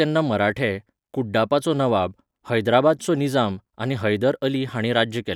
तेन्ना मराठे, कुड्डापाचो नवाब, हैदराबादचो निजाम आनी हैदर अली हांणी राज्य केलें.